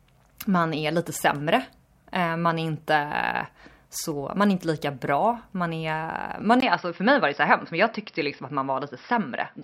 man är lite sämre, eh, man är inte så, man är inte lika bra, man är, man är, alltså för mig var det så här hemskt, men jag tyckte liksom att man var lite sämre